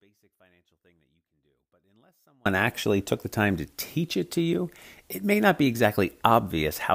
someone actually took the time to teach it to you, it may not be exactly obvious how